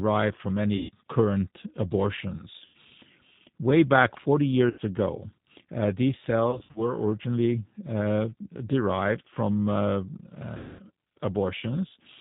derived from any current abortions. Way back 40 years ago, uh, these cells were originally uh, derived from uh, uh, abortions